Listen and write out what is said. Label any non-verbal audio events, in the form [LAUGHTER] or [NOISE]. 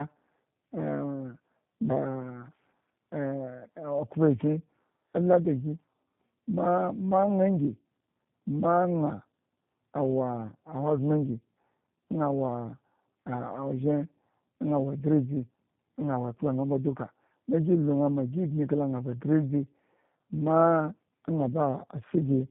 [HESITATION] okhpofyi alu da ga ma, ma aña wo adridzi aña ngi maa ña awo ahogbrenngi ña wa [HESITATION] ozhen, ña wo adridzi aña awo ekplañaa mbo duka magi lu nã ma gi bmi kalaña ba dridzi mma aña ba ase gi